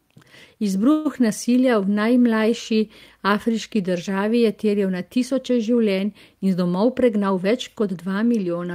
Izbruh nasilja v najmlajši afriški državi je terjal na tisoče življenj in z domov pregnal več kot dva milijona